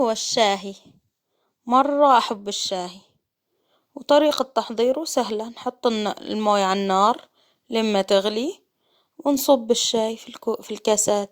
هو الشاهي، مرة أحب الشاهي، وطريقة تحضيره سهلة، نحط الموية عالنار لين ما تغلي، ونصب الشاي في الك- في الكاسات،